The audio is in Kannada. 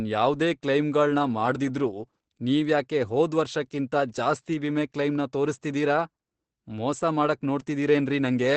ಯಾವ್ದೇ ಕ್ಲೈಮ್ಗಳ್ನ ಮಾಡ್ದಿದ್ರೂ ನೀವ್ಯಾಕೆ ಹೋದ್ವರ್ಷಕ್ಕಿಂತ ಜಾಸ್ತಿ ವಿಮೆ ಕ್ಲೈಮ್ನ ತೋರಿಸ್ತಿದೀರ? ಮೋಸ ಮಾಡಕ್ ನೋಡ್ತಿದಿರೇನ್ರಿ ನಂಗೆ?